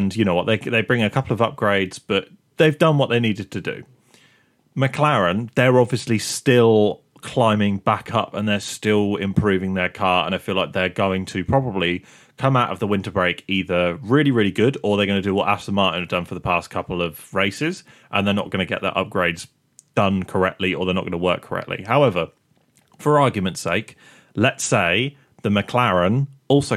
you know what? They they bring a couple of upgrades, but they've done what they needed to do. McLaren, they're obviously still climbing back up and they're still improving their car. And I feel like they're going to probably come out of the winter break either really, really good or they're going to do what Aston Martin have done for the past couple of races and they're not going to get their upgrades done correctly or they're not going to work correctly. However, for argument's sake, let's say the McLaren also